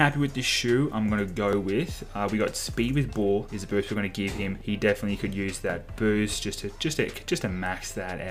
happy with this shoe. I'm gonna go with. Uh, we got speed with ball is the boost we're gonna give him. He definitely could use that boost just to just to just to max that